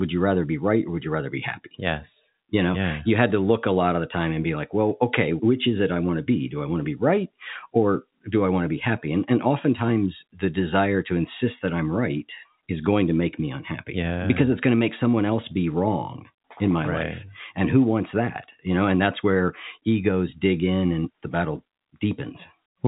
would you rather be right or would you rather be happy? Yes. You know, yeah. you had to look a lot of the time and be like, well, okay, which is it I want to be? Do I want to be right or do I want to be happy? And, and oftentimes the desire to insist that I'm right is going to make me unhappy yeah. because it's going to make someone else be wrong in my right. life. And who wants that? You know, and that's where egos dig in and the battle deepens. When